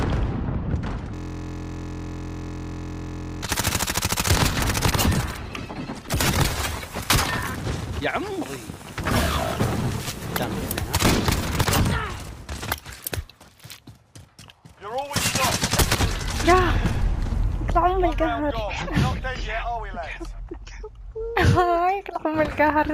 يا عمري يا يطلعون من القهر يطلعون من القهر